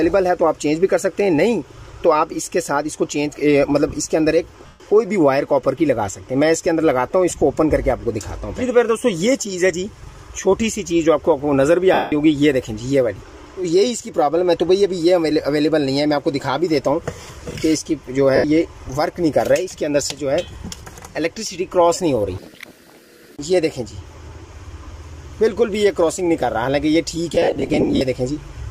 available है तो आप चेंज भी कर सकते हैं नहीं तो आप इसके साथ इसको चेंज मतलब इसके अंदर एक कोई भी वायर कॉपर की लगा सकते हैं मैं इसके अंदर लगाता हूँ इसको ओपन करके आपको दिखाता हूँ दोपहर तो दोस्तों ये चीज़ है जी छोटी सी चीज़ जो आपको आपको नज़र भी आ होगी ये देखें जी ये वाली तो ये इसकी प्रॉब्लम है तो भाई अभी ये अवेलेबल नहीं है मैं आपको दिखा भी देता हूँ कि इसकी जो है ये वर्क नहीं कर रहा है इसके अंदर से जो है इलेक्ट्रिसिटी क्रॉस नहीं हो रही ये देखें जी बिल्कुल भी ये क्रॉसिंग नहीं कर रहा हालांकि ये ठीक है लेकिन ये देखें जी